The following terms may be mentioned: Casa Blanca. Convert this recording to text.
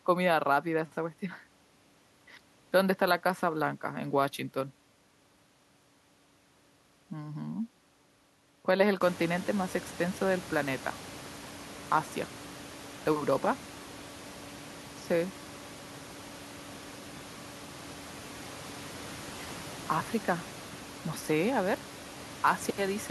comida rápida esa cuestión. ¿Dónde está la Casa Blanca? En Washington. Ujú. ¿Cuál es el continente más extenso del planeta? Asia. ¿Europa? Sí. ¿África? No sé, a ver. Asia dice.